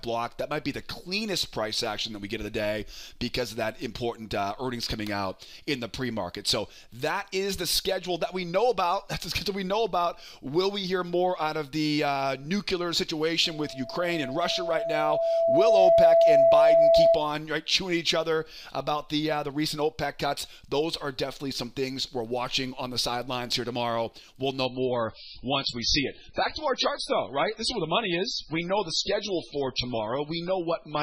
block. That might be the cleanest price action that we get of the day because of that important uh, earnings coming out in the pre-market. So that is the schedule that we know about. That's the schedule we know about. Will we hear more out of the uh, nuclear situation with Ukraine and Russia right now? Will OPEC and Biden keep keep on right chewing each other about the uh, the recent OPEC cuts. Those are definitely some things we're watching on the sidelines here tomorrow. We'll know more once we see it. Back to our charts though, right? This is where the money is. We know the schedule for tomorrow. We know what might